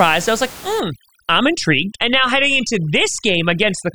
surprised. I was like, hmm, I'm intrigued. And now heading into this game against the